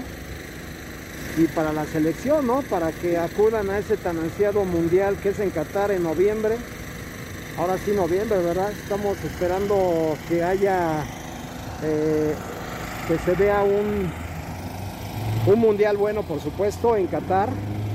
y para la selección, ¿no? Para que acudan a ese tan ansiado mundial que es en Qatar en noviembre. Ahora sí, noviembre, ¿verdad? Estamos esperando que haya, eh, que se vea un, un mundial bueno, por supuesto, en Qatar.